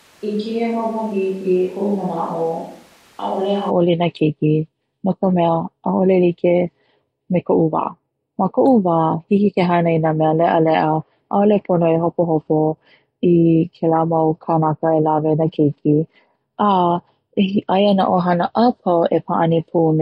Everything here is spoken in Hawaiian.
I keiki mau makahiki, i koʻu manaʻo ʻaʻole hauʻoli na keiki no ka mea ʻaʻole like me koʻu wā, ma koʻu wā hiki ke hana inā mea leʻaleʻa ʻaʻole pono e hopohopo i kela mau kanaka e lawe na keiki a aia na ʻohana a pau e paʻani pū